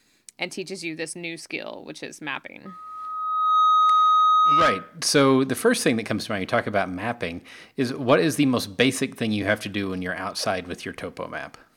and teaches you this new skill, which is mapping. Right. So the first thing that comes to mind, you talk about mapping, is what is the most basic thing you have to do when you're outside with your topo map?